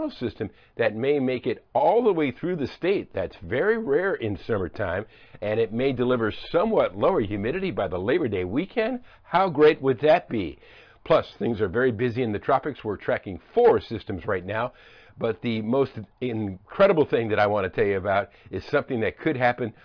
system that may make it all the way through the state. That's very rare in summertime, and it may deliver somewhat lower humidity by the Labor Day weekend? How great would that be? Plus, things are very busy in the tropics. We're tracking four systems right now. But the most incredible thing that I want to tell you about is something that could happen